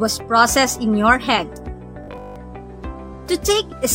was processed in your head. To take it a